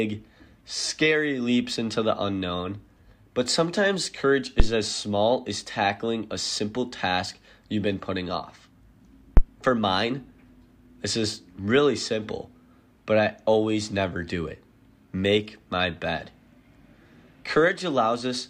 scary leaps into the unknown, but sometimes courage is as small as tackling a simple task you've been putting off. For mine, this is really simple but I always never do it. Make my bed. Courage allows us